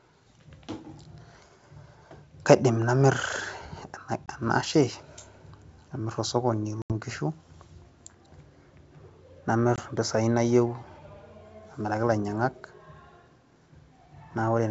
Kaidim namir ena ashe , amir tosokoni nkishu , namir impisai nayieu amiraki ilainyiangak naa ore